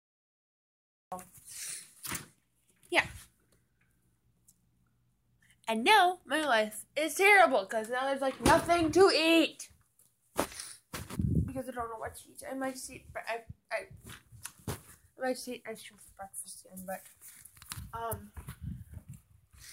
So, yeah. And now my life is terrible because now there's like nothing to eat. Because I don't know what to eat. I might just eat, but I, I, I might see eat ice cream for breakfast again, but, um,